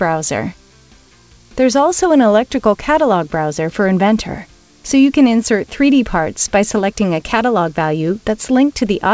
browser. There's also an electrical catalog browser for Inventor, so you can insert 3D parts by selecting a catalog value that's linked to the